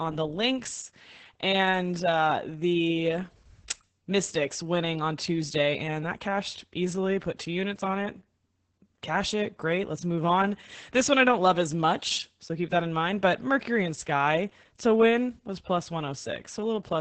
on the lynx and uh, the mystics winning on tuesday and that cashed easily put two units on it cash it. Great. Let's move on. This one I don't love as much, so keep that in mind. But Mercury and Sky to win was plus 106, so a little plus